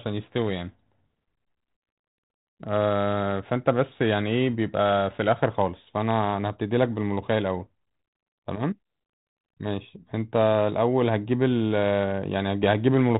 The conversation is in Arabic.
عشان يستوي يعني آه فانت بس يعني ايه بيبقى في الآخر خالص فأنا أنا هبتدي لك بالملوخية الأول تمام ماشي انت الأول هتجيب ال يعني هتجيب